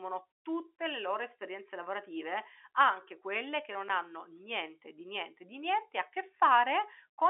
tutte le loro esperienze lavorative, anche quelle che non hanno niente di niente di niente a che fare con